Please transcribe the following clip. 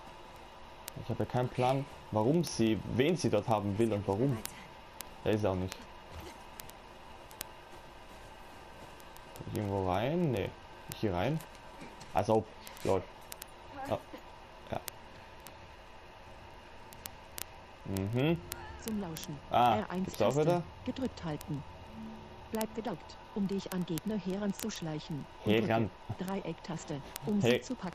Ich habe ja keinen Plan, warum sie, wen sie dort haben will und warum. Er ist auch nicht. Kann ich irgendwo rein? Nee. Ich hier rein? Also, lol. Ja. Ah, ja. Mhm zum Lauschen. Ah, R1 auch wieder? Gedrückt halten. Bleib gedockt, um dich an Gegner heranzuschleichen. Heran. Dreiecktaste, um Her sie zu packen.